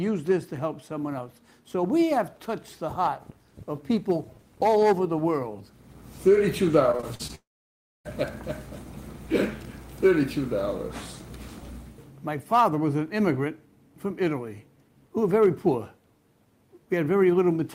use this to help someone else. So we have touched the heart of people all over the world. Thirty-two dollars. Thirty-two dollars. My father was an immigrant from Italy. We were very poor. We had very little